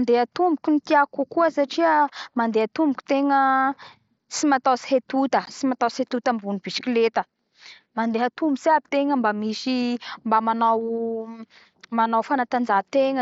Mandeha tomboky ny tiako kokoa satria mandeha tomboky tegna tsy matahotsy hetota tsy matahotsy hetota ambony biskleta. Mandeha tombotsy aby tegna mba manao mba manao fanatanjahatena